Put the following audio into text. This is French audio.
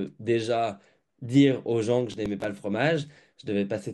déjà dire aux gens que je n'aimais pas le fromage. Je devais passer